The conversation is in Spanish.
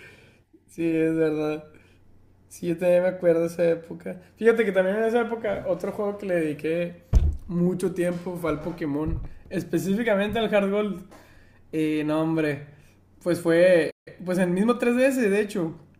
sí, es verdad. Sí, yo también me acuerdo de esa época. Fíjate que también en esa época otro juego que le dediqué mucho tiempo fue al Pokémon. Específicamente al Hard Gold. Eh, no, hombre. Pues fue, pues en el mismo 3DS, de hecho,